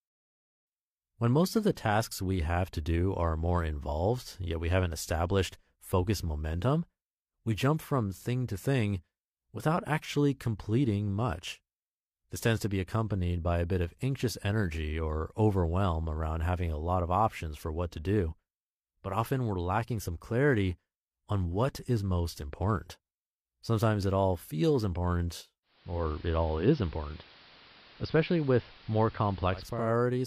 When most of the tasks we have to do are more involved, yet we haven't established focus momentum, we jump from thing to thing without actually completing much. This tends to be accompanied by a bit of anxious energy or overwhelm around having a lot of options for what to do. But often we're lacking some clarity on what is most important. Sometimes it all feels important, or it all is important. Especially with more complex priorities,